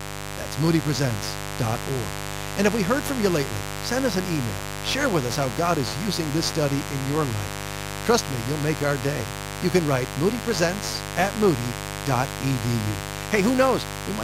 That's moodypresents.org. And if we heard from you lately, send us an email. Share with us how God is using this study in your life. Trust me, you'll make our day. You can write Moody Presents at moody.edu. Hey, who knows? We might